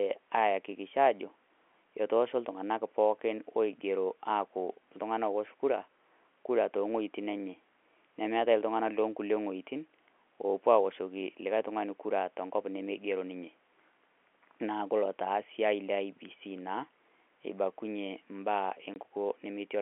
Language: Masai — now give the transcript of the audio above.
aayakikisha ajo otoosho iltung'anak pooki oigero aapuo ajo ore iltung'anak oowosh kura toowuejitin enye nemeetai iltung'anak loonkulie wuejitin oopuo awoshiki likae tung'ani kura tenkop nemeigero ninye neeku ilo taa siai e IEBC naa eibakunyie enkukuo nemetio